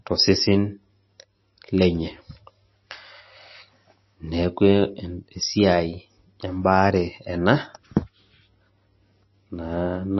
tosesen lenye . Neku esiai embaare naa